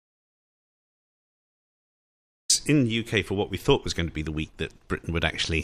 was in the UK for what we thought was going to be the week that Britain would actually